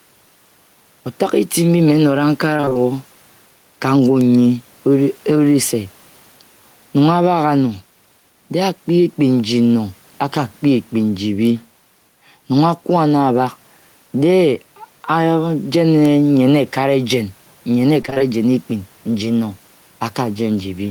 Otageti mbi mme nnosa nkare abho ka ngun nnyi ri se. nong abhag-amo, de akpi ekhm nji no, aka kpi ekhin nyibhi. Nong akua ano abhak de ajen nyen ekat ejen nyen ekat ejen ekpin nji nor akajen nji-bhi,